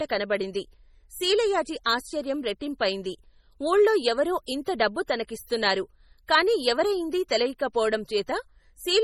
కనబడింది, శీలయాజి ఆశ్చర్యం రెట్టింపయింది ఊళ్ళో ఎవరో ఇంత డబ్బు తనకిస్తున్నారు, కాని ఎవరయిందీ తెలియక పోవటంచేత,